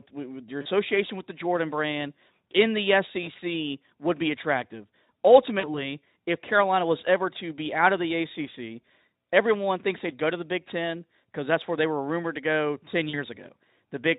with, with your association with the Jordan brand in the SEC would be attractive. Ultimately, if Carolina was ever to be out of the ACC, everyone thinks they'd go to the Big Ten because that's where they were rumored to go 10 years ago. The Big